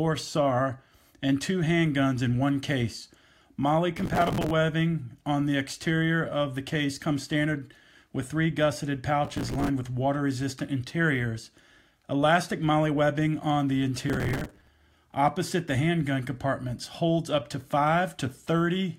SAR and two handguns in one case. MOLLE compatible webbing on the exterior of the case comes standard with three gusseted pouches lined with water resistant interiors. Elastic MOLLE webbing on the interior, opposite the handgun compartments, holds up to 5 to 30,